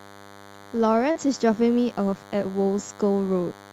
Lawerence is dropping me off at Wolskel Road